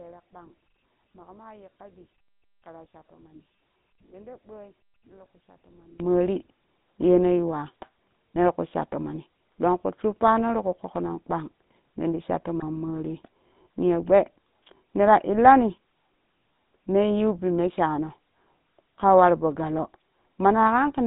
tere kpan make ma yikkaɓi kera sha tom moni wende ɓoi nere ka sha tomon mori yene yuwa nera ku sha tomoni lonku shuppano ti ku ƙoƙonan kpan nen ti sha tomon morii niyo gbe nera illani nen yiu bi me shano ka war po galo mana kan kene